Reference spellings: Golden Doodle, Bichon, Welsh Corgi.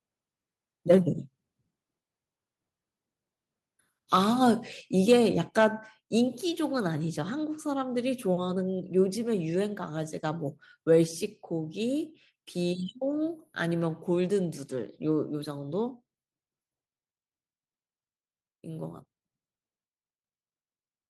네네. 아, 이게 약간 인기종은 아니죠. 한국 사람들이 좋아하는 요즘에 유행 강아지가 뭐 웰시 코기, 비숑 아니면 골든 두들 요 요 정도인 것 같아요.